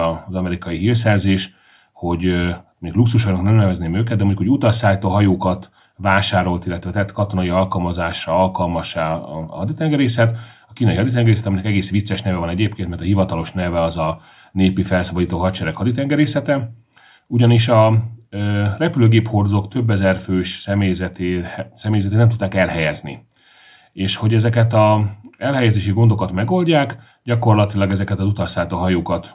az amerikai hírszerzés, hogy még luxusainak nem nevezném őket, de mondjuk hogy utasszájtó hajókat vásárolt, illetve tett katonai alkalmazásra alkalmassá a haditengerészet. A kínai haditengerészet, aminek egész vicces neve van egyébként, mert a hivatalos neve az a népi felszabadító hadsereg haditengerészete ugyanis a repülőgép hordozók több ezer fős személyzetét, nem tudták elhelyezni. És hogy ezeket a elhelyezési gondokat megoldják, gyakorlatilag ezeket az a hajókat